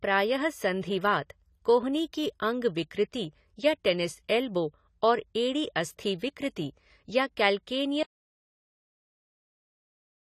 प्रायः संधिवात, कोहनी की अंग विकृति या टेनिस एल्बो और एड़ी अस्थि विकृति या कैल्केनियल